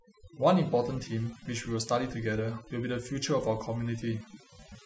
one important theme which we will study together will be the future of our community